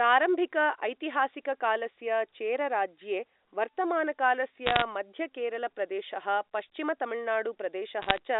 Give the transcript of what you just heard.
प्रारम्भिक ऐतिहासिककालस्य चेर राज्ये, वर्तमानकालस्य मध्य केरल प्रदेशः, पश्चिम तमिलनाडु प्रदेशः च